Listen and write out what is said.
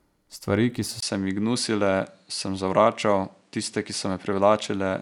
Stvari, ki so se mi gnusile, sem zavračal, tiste, ki so me privlačile,